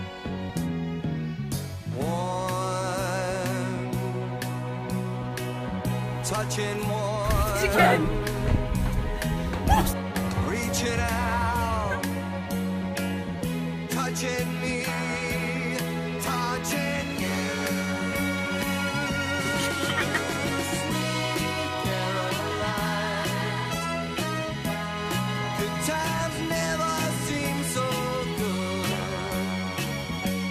touching Reach Reaching out.